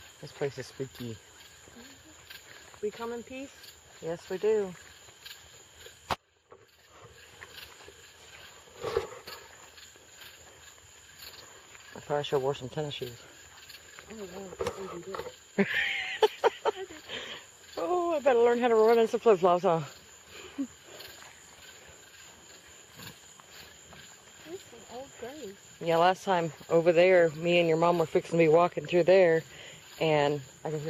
This place is spooky. We come in peace? Yes, we do. I probably should wear some tennis shoes. Oh, wow. oh, I better learn how to run in some flip-flops, huh? Yeah, last time over there, me and your mom were fixing to be walking through there, and I can hear